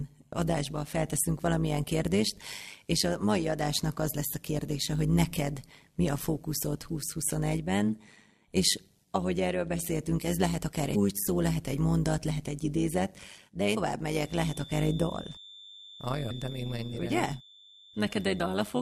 adásba felteszünk valamilyen kérdést, és a mai adásnak az lesz a kérdése, hogy neked mi a fókuszod 2021-ben, és ahogy erről beszéltünk, ez lehet akár egy kulcs szó, lehet egy mondat, lehet egy idézet, de én tovább megyek, lehet akár egy dal. Ajaj, de még mennyire. Ugye? Neked egy dal a